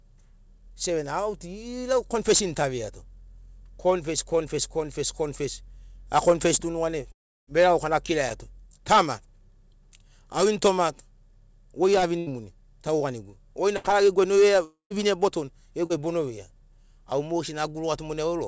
seven to ilau kofeshen ta aveiato konfes konfes knofes konfes a konfes to nuganai veregauka akiraiato tama au initoma goi avinimuni tauvanigu goina kara noveivinia botoni gegu ai bono veia au mogesina augurato monai vau